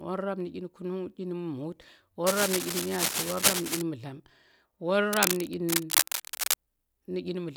vat, gurmun, njong, mut, myaasi, mu̱dlam, gwang, wo khama won rap nu̱ ɗyin kunung, won rap nu̱ ɗyin vat, won rap nu̱ ɗyin kurmun, won rap nu̱ ɗyin njong, won rap nu̱ ɗyin mut, won rap nu̱ ɗyin myasi, won rap nu̱ ɗyin mu̱dlam, won rap